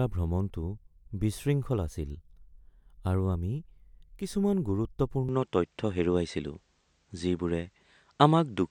ভ্ৰমণটো বিশৃংখল আছিল আৰু আমি কিছুমান গুৰুত্বপূৰ্ণ তথ্য হেৰুৱাইছিলো যিবোৰে আমাক